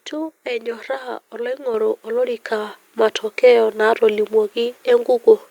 Eitu enyoraa oloingoru olorika matokeo naatolimuoki enkukuo.